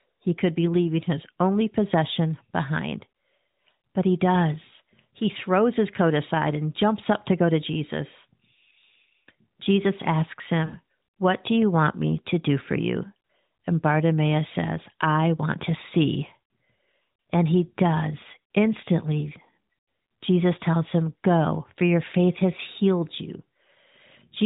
He could be leaving his only possession behind. But he does. He throws his coat aside and jumps up to go to Jesus. Jesus asks him, What do you want me to do for you? And Bartimaeus says, I want to see. And he does. Instantly, Jesus tells him, Go, for your faith has healed you.